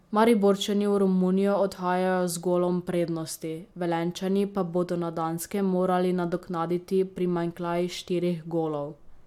Mariborčani v Romunijo odhajajo z golom prednosti, Velenjčani pa bodo na Danskem morali nadoknaditi primanjkljaj štirih golov.